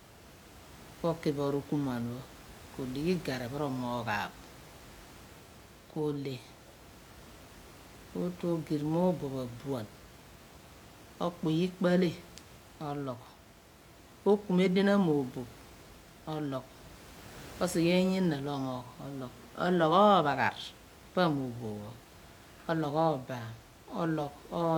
koki bo rukumuan pho ko digh iha pho romoogh ghan bo ku ahle oru ogir mooboph abuan okpuy ikpo ahle ologh okum edien amuiboop ologh osighe oony ijma di oomoogj olọgh, ologh ophagharh pa amooboph pho. Ologh oobaam ologh